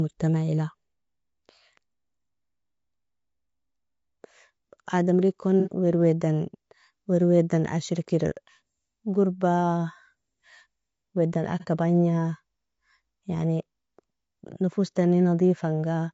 mojtamail, adamrikon wirweden ashiriker gorba weden agka banja yani nofostani nadifanga